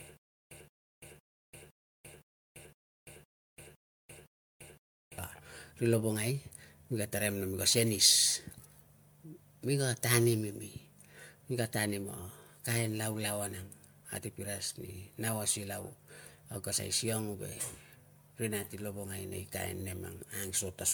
ta ri lovongai mika taraim nna mika senis, mika tanim imi, mika tanim a kain laulauan ang. Ate piras ni, nau a silau, kag ka sai siang ve ri nat i lovongai nei kain nem ang. Angso ta